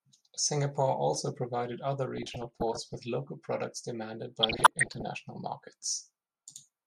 Singapore also provided other regional ports with local products demanded by international markets.